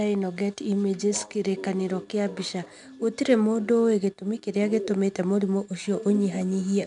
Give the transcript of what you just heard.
ĩno, Getty Images Kĩrĩkanĩro kĩa mbica, Gũtirĩ mũndũ ũĩ gĩtũmi kĩrĩa gĩtũmĩte mũrimũ ũcio ũnyihanyihie